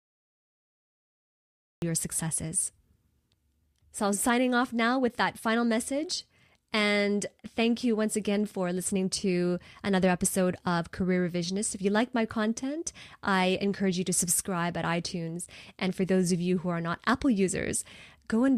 your successes. So I'm signing off now with that final message. And thank you once again for listening to another episode of Career Revisionist. If you like my content, I encourage you to subscribe at iTunes. And for those of you who are not Apple users, go and